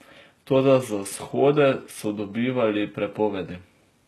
Toda za shode so dobivali prepovedi.